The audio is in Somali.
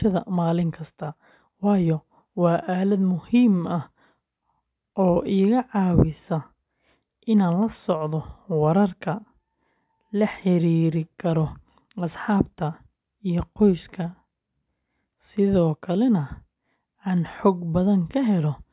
maalin kasta, waayo waa aalad muhiim ah oo iga caawisa inaan la socdo wararka, la xiriiri karo asxaabta iyo qoyska, sidoo kalena aan xog badan ka helo